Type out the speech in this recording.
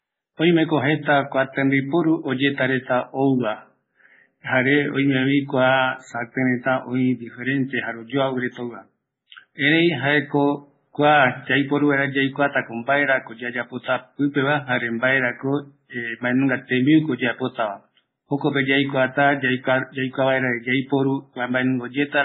öime jeta tembiporu cocinapegua ouva, kua sarten reta jouvi jetape oyoavɨ, yaikuata mbae tembiuko oyeapota, yaeka vaera kua tembiporu, öimeta